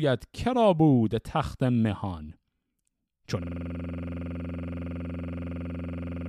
گوید کرا بود تخت مهان چون